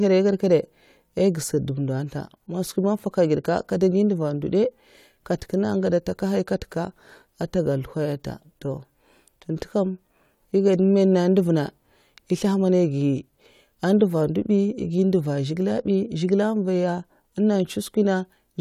èh gèd kabdaè' kwas' skwi man zhigilè u gaw ai gèd ai gsa dèm ndo tè kat nènga èhn gada taka nhayè ai gwod man skwi man faka gèd kam kè dagwi ndèv a ndo dè ko zhigilè dè? Katak nènga agada taka nhayè ka ataga sluhwayè nri to tèntè kam nèna ndèv na è slsha mènè ai gè'ndèv ndo bay ko ndèv a zhigilè azbay nènga anchèw skwi'nènga